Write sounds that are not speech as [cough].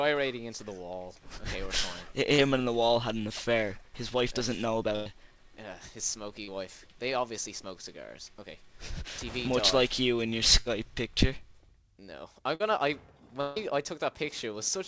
gyrating into the wall. Okay, we're fine. Him and the wall had an affair. His wife doesn't know about it uh, his smoky wife. They obviously smoke cigars. Okay. TV. [laughs] Much dog. like you in your Skype picture. No, I'm gonna. I when you, I took that picture, it was such